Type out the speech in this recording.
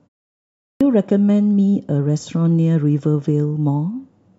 you recommend me a restaurant near Rivervale Mall